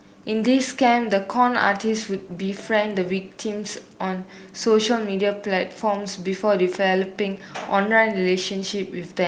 in these scam the con artists would befriend the victims on social media platforms before developing online relationship with